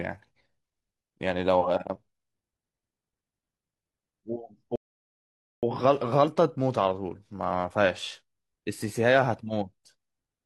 يعني يعني لو وغلطة تموت على طول ما فيهاش السيسيهاية هتموت